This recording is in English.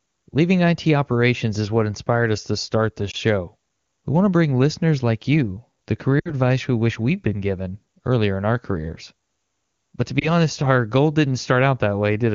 Leaving IT operations is what inspired us to start this show. We want to bring listeners like you the career advice we wish we'd been given earlier in our careers. But to be honest, our goal didn't start out that way, did